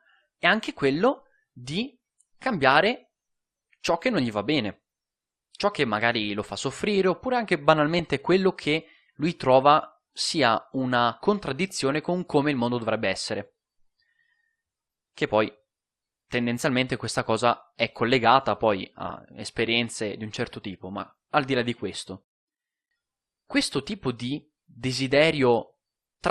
è anche quello di cambiare ciò che non gli va bene, ciò che magari lo fa soffrire oppure anche banalmente quello che lui trova sia una contraddizione con come il mondo dovrebbe essere. Che poi tendenzialmente questa cosa è collegata poi a esperienze di un certo tipo, ma al di là di questo, questo tipo di desiderio